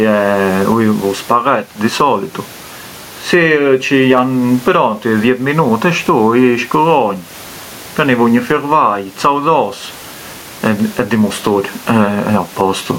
u i vu spaghet di solitu, si ë çë jan prontu, dhjet minute shtu i shkëllonj, i vu një fill vajë, ca udhos e ca mustur e a postu,